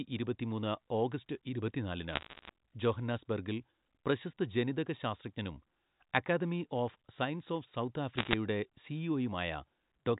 രണ്ടായിരത്തിഇരുപത്തിമൂന്ന് August ഇരുപത്തിനാലിന് ജോഹന്നാസ്ബർഗിൽ പ്രശസ്ത ജനിതക ശാസ്ത്രജ്ഞനും academy of science of south ആഫ്രിക്കയുടെ സിഇഒയുമായ